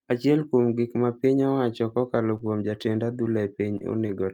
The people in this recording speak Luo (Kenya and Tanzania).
Achiel kuom gik ma piny owacho kokalo kuom jatend adhula e piny onego